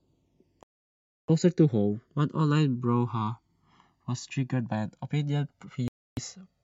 closer to home one online brouhaha was triggered by an opinion piece